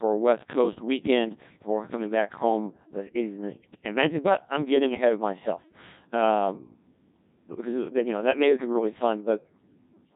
for a West Coast weekend before coming back home the 18th and 19th. But I'm getting ahead of myself um, because that you know that May is going to be really fun, but